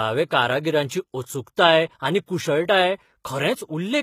थळाव्या कारागिरांची अचूकताय आनी कुशळटाय खरेंच उल्लेख